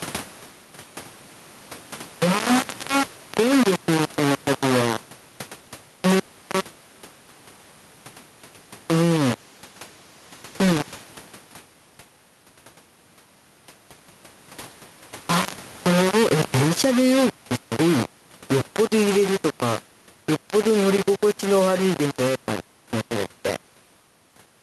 わあ、すごいですね、その旅は。へえ、うん、うん。ああ、そう。え、電車で酔うってすごい。よっぽど揺れるとか、よっぽど乗り心地の悪い電車だったんですね、それって。